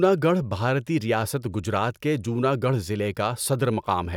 جوناگڑھ بھارتی ریاست گجرات کے جوناگڑھ ضلع کا صدر مقام